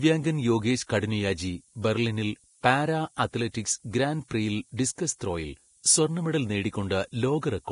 ദിവ്യാംഗൻ യോഗേശ് കഠുനിയാജി ബർളിനിൽ para athletics grand പ്രീയിൽ ഡിസ്കസ് ത്രോയിൽ സ്വർണ്ണ മെഡൽ നേടിക്കൊണ്ട് ലോക